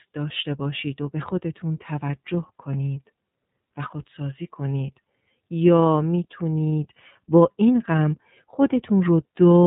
داشته باشید و به خودتون توجه کنید و خودسازی کنید یا میتونید با این غم خودتون رو